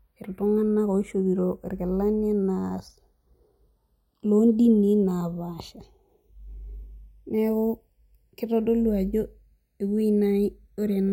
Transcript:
iltung'anak oishopito irkilani naas londini napaasha neku kitodolu ajo ewueji naaji ore